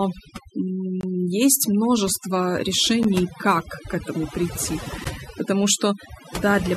есть множество решений, как к этому прийти, потому что да, для